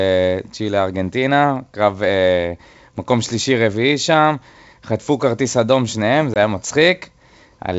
צ'ילה ארגנטינה, קרב uh, מקום שלישי-רביעי שם, חטפו כרטיס אדום שניהם, זה היה מצחיק, על,